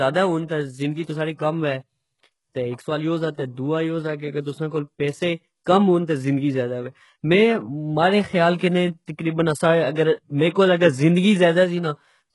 ذئدا ہون تہ ذندگی تسا نی کم وہہ تہ ,اک سوال اے سا تہ دؤا سوال یو سا کہ اگر تسا ں کول پیسے کم ہون تہ ذندگی ذیدا وہہ, میں ماڑے خیال کنے مارے کول اگر زندگی زیدا سی نا